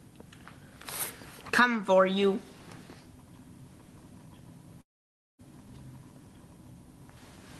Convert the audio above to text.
come for you.